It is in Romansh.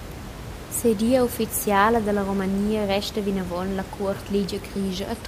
Sedia ufficiala dalla Romania resta vinavon la Cuort Ligia Grischa a